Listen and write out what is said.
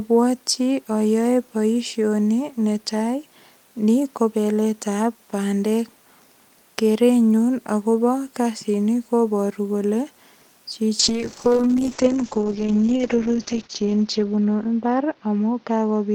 Abwati ayoe boisioni netai. Ni kobeletab bandek. Kerenyu agobo kasini koboru kole chichi komiten kogennye rurutikyik che bunu imbar amun kagopit